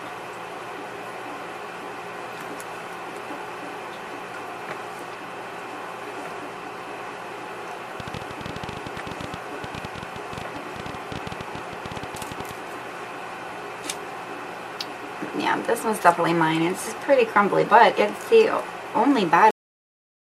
yeah, this one's definitely mine. It's pretty crumbly, but it's the only bad